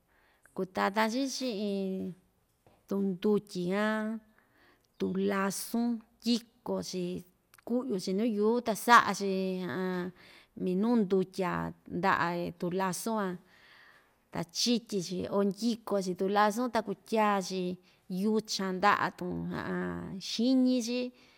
kutatan‑chi chi'in tundutyi jan tulasun ndyiko‑chi ku'yu‑chi nuu yuu ta sa'a‑chi minu ndutya nda'a tulasun van ta chityi‑chi o ndyiko‑chi tulasun ta kutyaa‑chi yuchan nda'atun xiñi‑chi